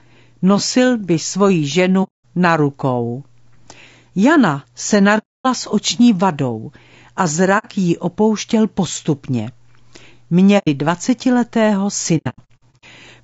nosil by svoji ženu na rukou. Jana se narodila s oční vadou a zrak ji opouštěl postupně. Měli 20-letého syna.